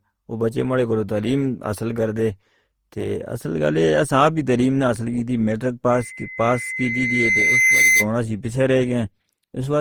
وہ بچے مارے کو تعلیم حاصل کردے۔ اصل گالے اساں بھی تعلیم نہ حاصل کیتی، محنت پاس کیتی دیئے تے اس وجہ ڈھونا سی بھسہ رہ گئے۔ اس